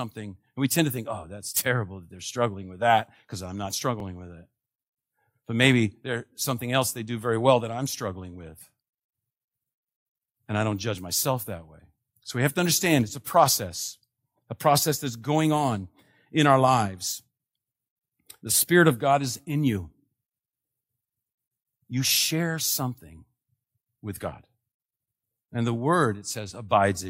something, and we tend to think, oh, that's terrible that they're struggling with that because I'm not struggling with it. But maybe there's something else they do very well that I'm struggling with. And I don't judge myself that way. So we have to understand it's a process, a process that's going on in our lives. The Spirit of God is in you. You share something with God. And the Word, it says, abides in